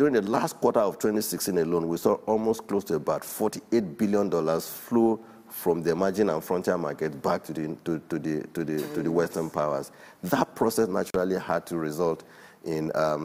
during the last quarter of 2016 alone, we saw almost close to about $48 billion flow from the emerging and frontier market back to the, to, to the, to the, to the Western powers. That process naturally had to result in um,